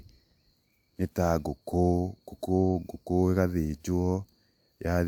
nĩ ta ngũkũ, ngũkũ ngũkũ ĩgathĩnjwo,